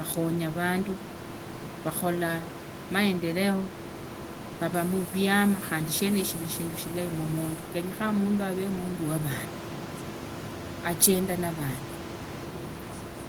vakhonya vundu vakhola maendeleo vavaa muriama khandi shenishi ni shindu shilai mumundi genye khana mundu avee munduwa vundu ajenda na vandu